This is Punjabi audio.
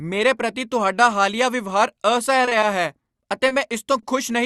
ਮੇਰੇ ਪ੍ਰਤੀ ਤੁਹਾਡਾ ਹਾਲੀਆ ਵਿਵਹਾਰ ਅਸਹਿ ਰਿਹਾ ਹੈ ਅਤੇ ਮੈਂ ਇਸ ਤੋਂ ਖੁਸ਼ ਨਹੀਂ